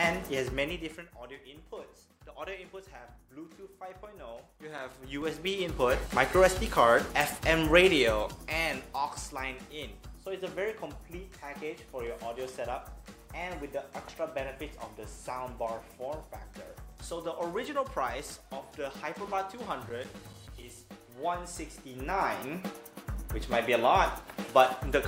and it has many different audio inputs. The audio inputs have Bluetooth 5.0, you have USB input, micro SD card, FM radio, and aux line in. So it's a very complete package for your audio setup and with the extra benefits of the soundbar form factor. So the original price of the Hyperbar 200 is 169 which might be a lot, but the